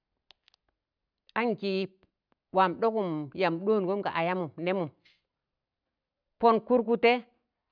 anki waam ɗọgụm yamb ɗọọngọm ga ayamụm nemụm pọn kụrgụte